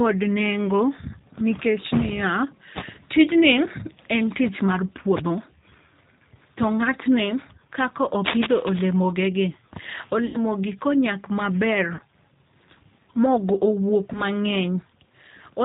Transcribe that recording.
nengo nikech niya: tijni en tich mar puodho. To ng'atni kako pidho olemo ge gi . Olemo gi konyak maber mogo mowuok mang'eny,